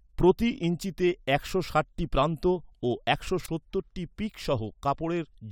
প্রতি ইঞ্চিতে একশো ষাটটি প্রান্ত ও একশো সত্তর টি পিক সহ কাপড়ের